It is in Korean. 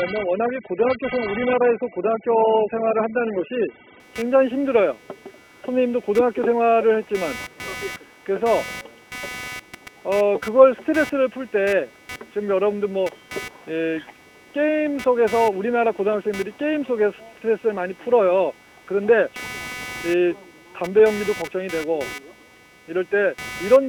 뭐냐면 워낙에 고등학교생 우리나라에서 고등학교 생활을 한다는 것이 굉장히 힘들어요. 선생님도 고등학교 생활을 했지만 그래서 어 그걸 스트레스를 풀 때 지금 여러분들 뭐 예, 게임 속에서 우리나라 고등학생들이 게임 속에서 스트레스를 많이 풀어요. 그런데 이 담배 연기도 걱정이 되고 이럴 때 이런